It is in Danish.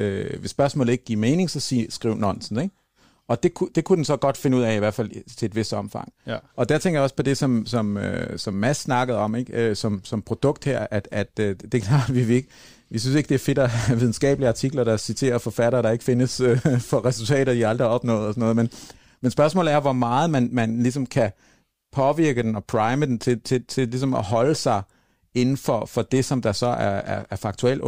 øh, hvis spørgsmålet ikke giver mening, så sig, skriv nonsens, ikke? Og det, det kunne den så godt finde ud af, i hvert fald til et vist omfang. Ja. Og der tænker jeg også på det, som, som, øh, som Mads snakkede om, ikke? Øh, som, som produkt her, at, at øh, det er klart, vi vil ikke vi synes ikke, det er fedt at have videnskabelige artikler, der citerer forfattere, der ikke findes øh, for resultater, de aldrig har opnået og sådan noget. Men, men spørgsmålet er, hvor meget man, man ligesom kan påvirke den og prime den til, til, til ligesom at holde sig inden for, for det, som der så er, er, er faktuel